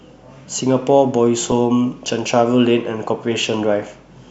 Singapore Boys' Home Chencharu Lane and Corporation Drive